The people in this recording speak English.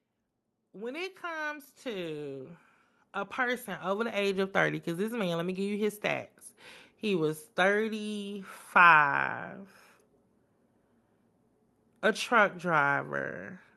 When it comes to a person over the age of 30, because this man, let me give you his stat. He was 35. A truck driver